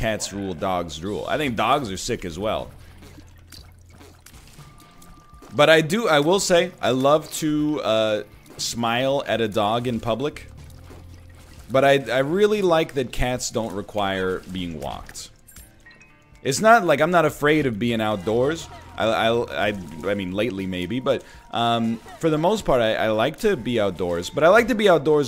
cats rule, dogs rule. I think dogs are sick as well. But I do, I will say, I love to uh, smile at a dog in public. But I, I really like that cats don't require being walked. It's not like I'm not afraid of being outdoors, I, I, I, I mean, lately maybe, but um, for the most part, I, I like to be outdoors. But I like to be outdoors